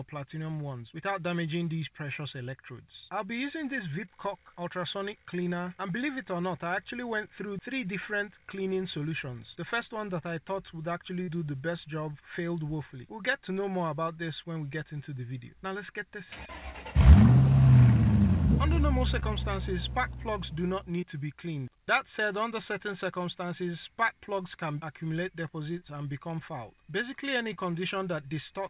platinum ones, without damaging these precious electrodes. I'll be using this VPCOK ultrasonic cleaner. And believe it or not, I actually went through three different cleaning solutions. The first one that I thought would actually do the best job failed woefully. We'll get to know more about this when we get into the video. Now let's get this circumstances, spark plugs do not need to be cleaned. That said, under certain circumstances, spark plugs can accumulate deposits and become fouled. Basically, any condition that distorts